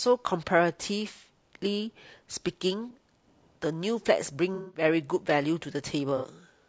so comparatively speaking the new flats bring very good value to the table